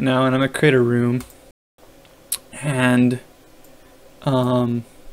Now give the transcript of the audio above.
now, and I'm going to create a room. And... Um,